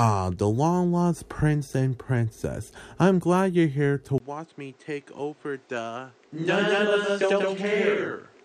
Ah, the long lost prince and princess. I'm glad you're here to watch me take over the. None, None of us don't, don't care. care.